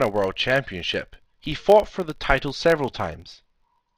a world championship, he fought for the title several times.